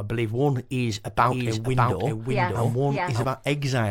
I believe one is about a window, yes. and one is about exile,